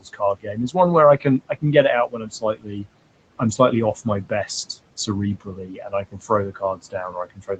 card game is one where I can I can get it out when I'm slightly I'm slightly off my best cerebrally, and I can throw the cards down or I can throw the minis